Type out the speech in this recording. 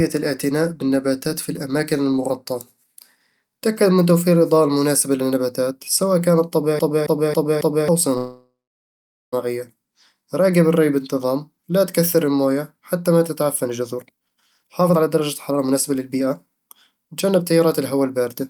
الاعتناء بالنباتات في الأماكن المغطاة. تأكد من توفير الإضاءة المناسبة للنباتات، سواء كانت طبيعية أو صناعية راقب الري بانتظام، ولا تكثر الموية حتى ما تتعفن الجذور حافظ على درجة الحرارة المناسبة للبيئة، وتجنب تيارات الهواء الباردة